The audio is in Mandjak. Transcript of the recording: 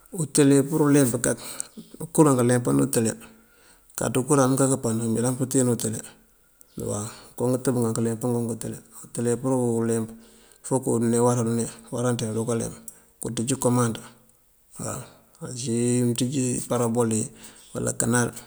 Utele pur uleemp kuk, ukuraŋ káaleempáandun utele. Amëënkáaţ kuraŋ amëënká kapano mëëyëlan káten utule uwaw, ngënko ngëëtëb ingaŋ káaleempáangun utele. Utele pur uleemp fok udune wara, uwaráaţ dinka leemp. kotíj koomand uwaw, ací mëënţíj iparabol iyi uwala kanal